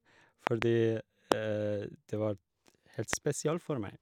Fordi det vart helt spesiell for meg.